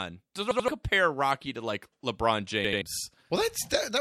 on. So don't compare Rocky to like LeBron James. Well, that's that, that